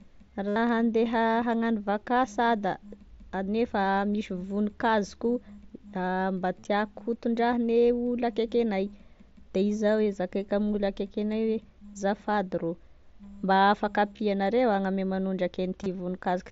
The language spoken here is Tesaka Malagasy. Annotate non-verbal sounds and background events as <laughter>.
Raha andeha hagnano vakansy a da nefa misy voninkazoko <hesitation> mba tiàko hotondrahane olo akaiky anay da izao e zakaiko ame olo akaiky anay hoe zafady rô mba afaka ampianareo ah gn'ame magnondraky an'ity voninkazoko